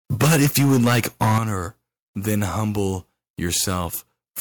But if you would like honor, then humble yourself.